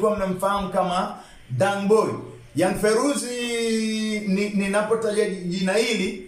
mnamfahamu kama Dang Boy. Young Feruzi, ninapotaja ni jina hili